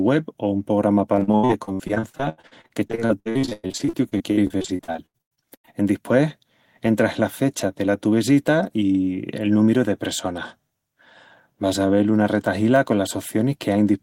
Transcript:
web o un pograma pal mobi de confiança que tenga otelis en el sitiu que quieris vesital. Endispués, entras las fechas dela tu vesita i el númiru de pressonas. Vas a vel una retahila colas ocionis que ain